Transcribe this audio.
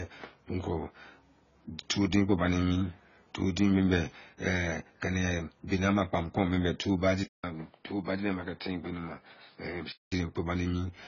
tu den mẹ ehn kẹni